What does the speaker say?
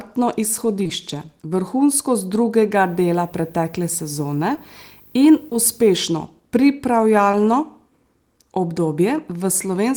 štartno izhodišče, vrhunskost drugega dela pretekle sezone in uspešno pripravljalno obdobje, v slovenskem